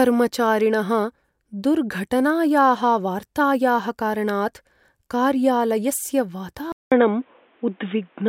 कर्मचारिणः दुर्घटनायाः वार्तायाः कारणात् कार्यालयस्य वातावरणम् उद्विग्नम्